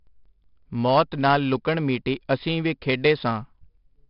ਮੌਤ ਨਾਲ ਲੁਕਣਮੀਟੀ ਅਸੀਂ ਵੀ ਖੇਡੇ ਸਾਂ.